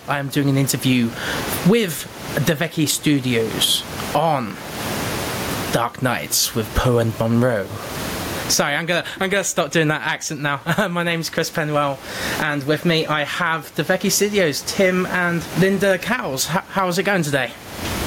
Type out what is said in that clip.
I am doing an interview with D'Avekki Studios on Dark Nights with Poe and Munroe. Sorry, I'm gonna I'm gonna stop doing that accent now. My name is Chris Penwell, and with me I have D'Avekki Studios, Tim and Linda Cowles. H- how's it going today?